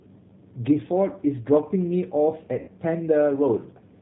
Gifford is dropping me off at Pender Road